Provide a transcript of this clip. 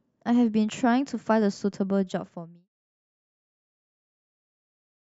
I've been trying to find the suitable job for me makes the candidate sound picky